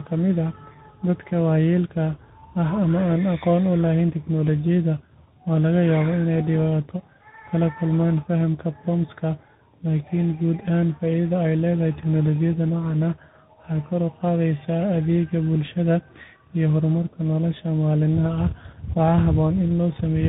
ka mid ah dadka waayeelka ah ama aan aqoon u lahayn tiknoolajiyada oo laga yaabo inay dhibaato kala kulmaan fahamka prompt-ka. Laakiin guud ahaan, faa’iidada ay leedahay tiknoolajiyada noocaan ah waxay kor u qaadaysaa adeegga bulshada iyo horumarka nolosha maalinlaha ah. Waxaa habboon in loo sameeyo